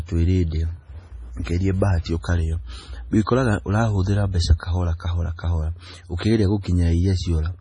tũĩrĩ ndĩe, wageria bahati ũkarĩo. Wĩkoraga ũrahũthĩra mbeca kahora, kahora, kahora ũkĩgeria gũkinyĩra iria ciora.